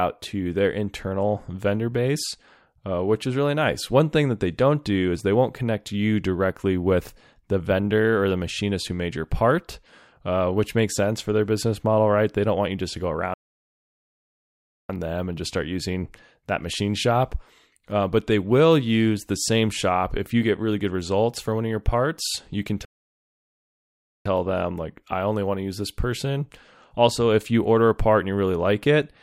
out to their internal vendor base, uh, which is really nice. One thing that they don't do is they won't connect you directly with the vendor or the machinist who made your part. Uh, which makes sense for their business model, right? They don't want you just to go around them and just start using that machine shop. Uh, but they will use the same shop if you get really good results for one of your parts. You can tell them like, I only want to use this person, also, if you order a part and you really like it,